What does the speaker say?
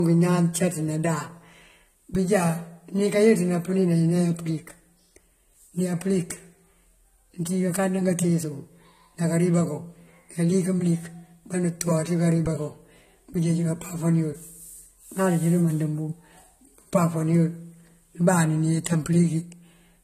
ñaan caţënadan bëjá nikayëţ napëni naye nayá pëlik nayá pëlik nëţíj kakandan katíis kuŋ ná kariba kuŋ nayá lik mëlik banëţo ţí kariba kuŋ bëjeej kapafan nul. Ŋal díţ mandëmbu bëpafan nul nëbandi nëyetan pëliki